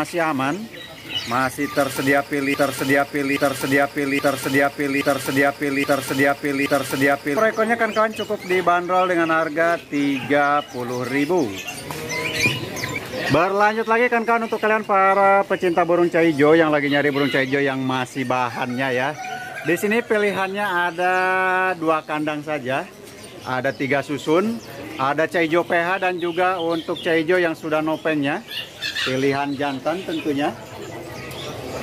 masih aman. Masih tersedia pilihannya per kan kawan cukup dibanderol dengan harga 30.000. Berlanjut lagi kan kawan untuk kalian para pecinta burung caijo yang lagi nyari burung caijo yang masih bahannya ya. Di sini pilihannya ada dua kandang saja. Ada tiga susun, ada caijo PH dan juga untuk caijo yang sudah nopennya. Pilihan jantan tentunya.